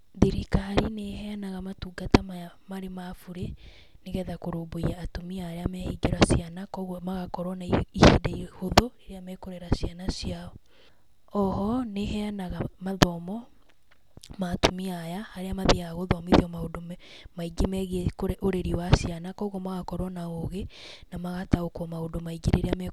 Thirikari nĩ ĩheanaga maũtungata maya marĩ ma burĩ, nĩgetha kũrũmbũiya atumia arĩa mehingĩra ciana kwa ũguo magakorwo na ihinda ihũthũ rĩrĩa mekũrera ciana ciao. Oho nĩĩheanaga mathomo ma atumia aya arĩa mathiaga gũthomithio maũndũ maingĩ megĩe ũreri wa ciana, koguo magakorwo na ũgĩ na magataũkwo maũndũ maingĩ rĩrĩa